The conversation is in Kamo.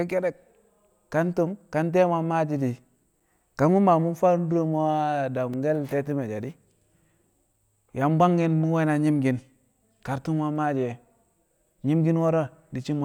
kekkedek ka tʉm ka te̱e̱ mu̱ yang maashi̱ di̱ ka mu̱ ma mu̱ faa duro a daku̱mke̱l te̱ti̱me̱ she̱ di̱ yang bwangki̱n mu̱ we̱na nyi̱mki̱n kar tu̱u̱ mu̱ yang maashi̱ e̱ nyi̱mki̱n wo̱ro̱ di̱ shi̱ mu̱